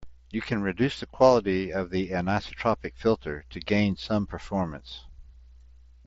You can reduce the quality of the anisotropic filter to gain some performance.